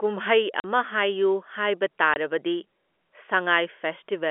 ꯀꯨꯝꯍꯩ ꯑꯃ ꯍꯥꯏꯌꯨ ꯍꯥꯏꯕ ꯇꯥꯔꯕꯗꯤ ꯁꯉꯥꯏ ꯐꯦꯁꯇꯤꯚꯦꯜꯅꯤ꯫